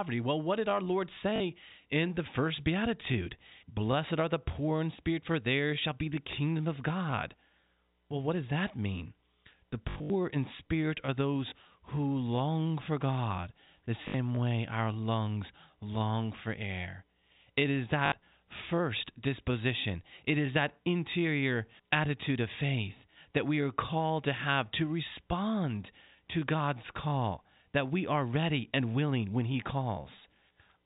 poverty? Well, what did our Lord say in the first Beatitude? Blessed are the poor in spirit, for theirs shall be the kingdom of God. Well, what does that mean? The poor in spirit are those who long for God, the same way our lungs long for air. It is that first disposition, it is that interior attitude of faith that we are called to have to respond to God's call, that we are ready and willing when He calls.